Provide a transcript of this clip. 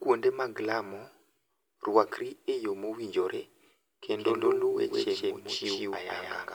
kuonde mag lamo, rwakri e yo mowinjore kendo luw weche mochiw ayanga.